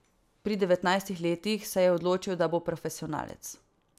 Pri devetnajstih letih se je odločil, da bo profesionalec.